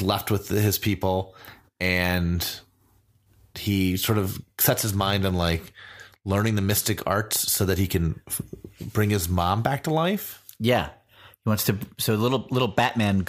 left with his people, and he sort of sets his mind on like learning the mystic arts so that he can f- bring his mom back to life. Yeah. He wants to so little little Batman